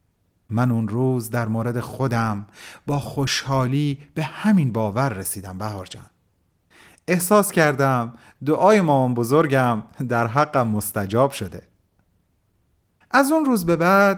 من اون روز در مورد خودم با خوشحالی به همین باور رسیدم بهار جان احساس کردم دعای مامان بزرگم در حقم مستجاب شده از اون روز به بعد